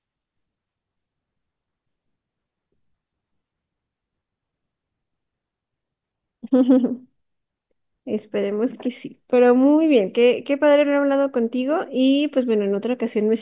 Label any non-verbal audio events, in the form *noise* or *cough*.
*laughs* Esperemos que sí. Pero muy bien, qué, qué padre haber hablado contigo y pues bueno, en otra ocasión me